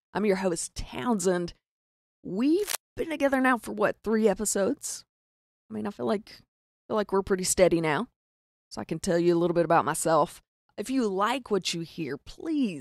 I'm your host, Townsend. We've been together now for what, three episodes? I mean, I feel like I feel like we're pretty steady now. So I can tell you a little bit about myself. If you like what you hear, please